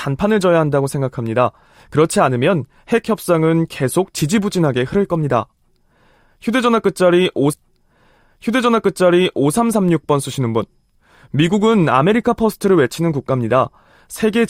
단판을 져야 한다고 생각합니다. 그렇지 않으면 핵 협상은 계속 지지부진하게 흐를 겁니다. 휴대전화 끝자리 5336번 쓰시는 분. 미국은 아메리카 퍼스트를 외치는 국가입니다. 세계